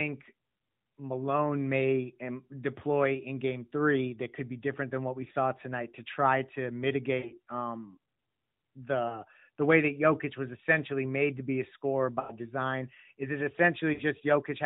think Malone may um, deploy in game three that could be different than what we saw tonight to try to mitigate um, the the way that Jokic was essentially made to be a scorer by design? Is it essentially just Jokic